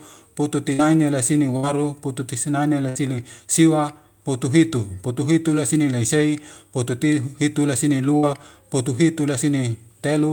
pututinaine lesinewaru. pututinaine lesinesiwa, putuhitu, putuhitu lesineleisei, putuhitu lesinelua, putuhitu lesinetelu.